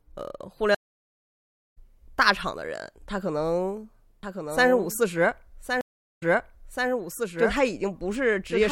呃，互联大厂的人，他可能三十五四十，就他已经不是职业